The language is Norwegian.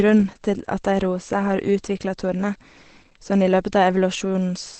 grunn til at ei rose har utvikla torner sånn i løpet av evolusjonens